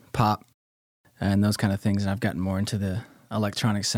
pop, and those kind of things. And I've gotten more into the electronic